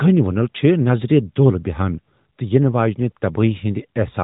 گٔنۍ وُنل چھےٚ نظرِ دولہٕ بیہان تہ ینہٕ واجینہِ تبٲہی ہندِ احساس